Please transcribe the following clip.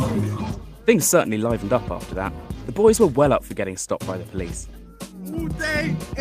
Things certainly livened up after that. The boys were well up for getting stopped by the police. day.